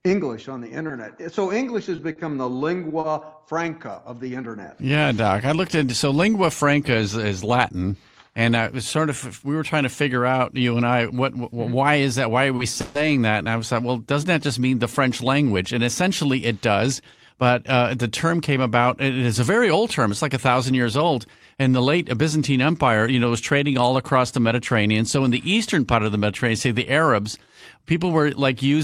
English on the internet. So English has become the lingua franca of the internet. Yeah, Doc. I looked at so lingua franca is, is Latin. And I was sort of we were trying to figure out you and I what, mm-hmm. why is that? Why are we saying that? And I was like, well, doesn't that just mean the French language? And essentially, it does but uh, the term came about. It is a very old term; it's like a thousand years old. And the late Byzantine Empire, you know, was trading all across the Mediterranean. So in the eastern part of the Mediterranean, say the Arabs, people were like